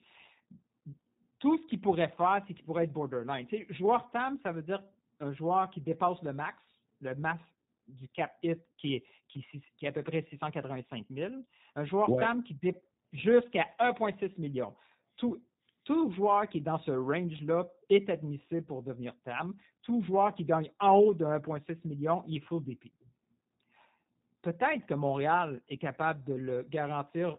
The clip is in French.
Tout ce qu'il pourrait faire, c'est qu'il pourrait être borderline. joueur TAM, ça veut dire un joueur qui dépasse le max, le max du cap hit qui est, qui, est à peu près 685 000. Un joueur TAM qui dépasse jusqu'à 1,6 million. Tout, tout joueur qui est dans ce range-là est admissible pour devenir TAM. Tout joueur qui gagne en haut de 1,6 million, il est full DP peut-être que Montréal est capable de le garantir